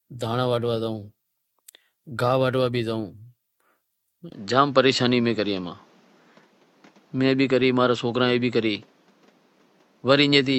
دہانڑا واڈھوا زائوں، گاہ واڈھوا بھی زائوں، جام پریشانی میں کری، میں بھی کری ماں رے سوکراں بھی کری، وری ایئں تھی